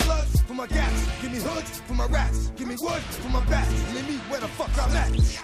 slugs for my gats. give me hoods for my rats, give me wood for my bats, Let me where the fuck I'm at.